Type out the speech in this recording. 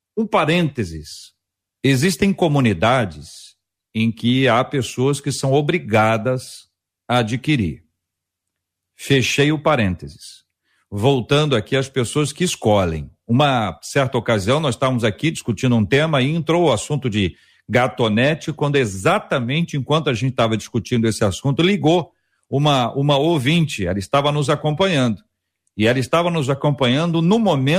Um parênteses: existem comunidades em que há pessoas que são obrigadas a adquirir. Fechei o parênteses. Voltando aqui às pessoas que escolhem. Uma certa ocasião, nós estávamos aqui discutindo um tema e entrou o assunto de gatonete, quando exatamente enquanto a gente estava discutindo esse assunto, ligou uma, uma ouvinte, ela estava nos acompanhando e ela estava nos acompanhando no momento